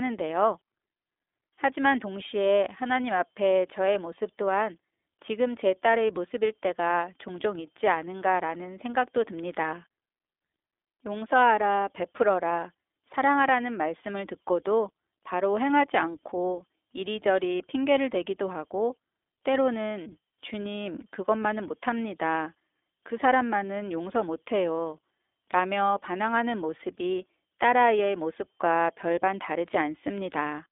하는데요. 하지만 동시에 하나님 앞에 저의 모습 또한 지금 제 딸의 모습일 때가 종종 있지 않은가라는 생각도 듭니다. 용서하라, 베풀어라, 사랑하라는 말씀을 듣고도 바로 행하지 않고 이리저리 핑계를 대기도 하고 때로는 주님, 그것만은 못합니다. 그 사람만은 용서 못해요. 라며 반항하는 모습이 딸아이의 모습과 별반 다르지 않습니다.